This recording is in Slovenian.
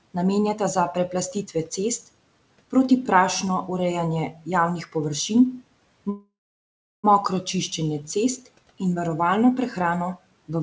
namenjata za preplastitve cest, protiprašno urejanje javnih površin, mokro čiščenje cest in varovalno prehrano v